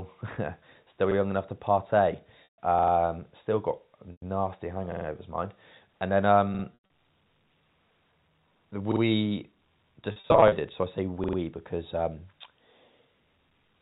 still young enough to partay. Um, still got nasty hangovers, mind. And then um, we decided. So I say we because um,